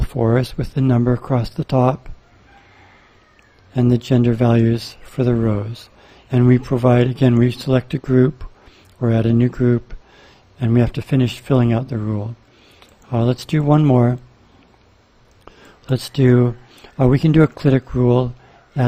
for us with the number across the top and the gender values for the rows. And we provide, again, we select a group or add a new group and we have to finish filling out the rule. Uh, let's do one more. Let's do, uh, we can do a clitic rule at